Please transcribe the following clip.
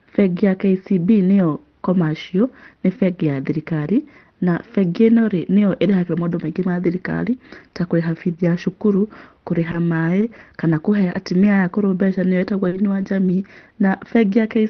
Bengi ya KCB nĩyo commercial, nĩ bengi ya thirikari na bengi ĩno rĩ, nĩyo ĩrĩhagĩrwo maũndũ maingĩ ma thirikari, ta kũrĩha bithi ya cukuru, kũrĩha maĩ, kana kũhe atumia aya akũrũ mbeca nĩyo ĩtagwo Inua Jamii, na bengi ya